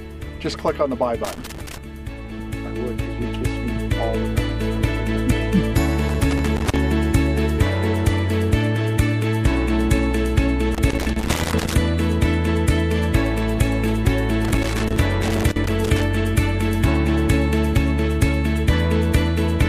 just click on the buy button. I would, you kiss me all